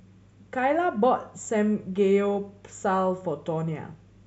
Kaila bought Samgeyopsal for Tonia